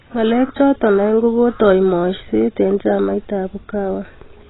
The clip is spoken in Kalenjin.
Ng'aleek chootok aeng' ko kotaai maaiyseet eng' chamait ap ukawa